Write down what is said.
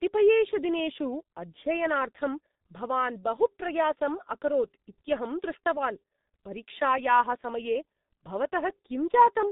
कतिपयेषु दिनेषु अध्ययनार्थं भवान् बहु प्रयासम् अकरोत् इत्यहं दृष्टवान्। परीक्षायाः समये भवतः किं जातम्?